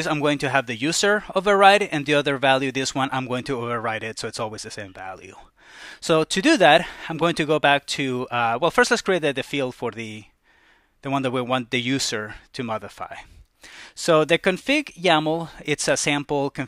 I'm going to have the user override, and the other value, this one, I'm going to override it, so it's always the same value. So to do that, I'm going to go back to, uh, well, first let's create the, the field for the, the one that we want the user to modify. So the config YAML, it's a sample